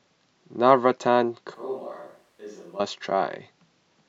Navratan Korma is a must try